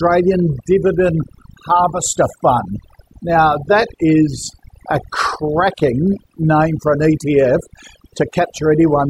Australian Dividend Harvester Fund. Now, that is a cracking name for an ETF to capture anyone